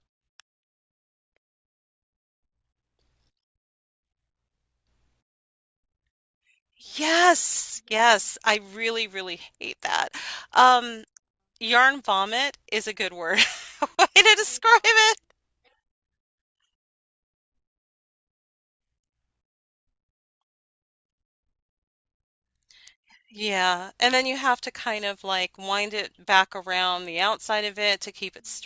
Yes, yes. I really, really hate that. Um, yarn vomit is a good word way to describe it. Yeah, and then you have to kind of like wind it back around the outside of it to keep it